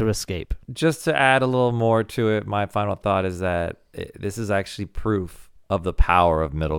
to escape. Just to add a little more to it, my final thought is that it, this is actually proof of the power of middle